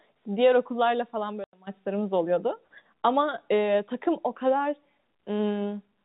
İşte diğer okullarla falan böyle maçlarımız oluyordu. Ama e, takım o kadar ım,